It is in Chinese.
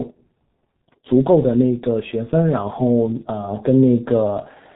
足够的那个学分，然后呃跟那个